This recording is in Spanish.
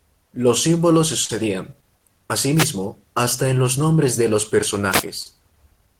Los símbolos se sucedían, asimismo, hasta en los nombres de los personajes.